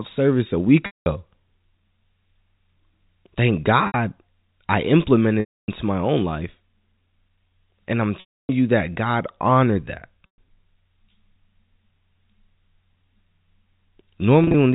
service a week ago. Thank God I implemented into my own life. And I'm you that God honored that. Normally, when